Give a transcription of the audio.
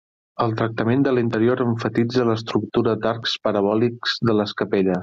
El tractament de l'interior emfatitza l'estructura d'arcs parabòlics de les capelles.